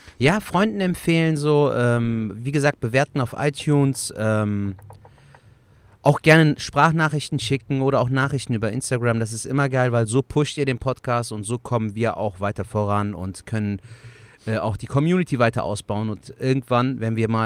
Ja, Freunden empfehlen so, ähm, wie gesagt, bewerten auf iTunes, ähm, auch gerne Sprachnachrichten schicken oder auch Nachrichten über Instagram. Das ist immer geil, weil so pusht ihr den Podcast und so kommen wir auch weiter voran und können äh, auch die Community weiter ausbauen. Und irgendwann, wenn wir mal